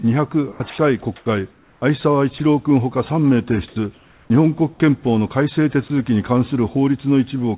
208回国会、相沢一郎君ほか3名提出、日本国憲法の改正手続きに関する法律の一部を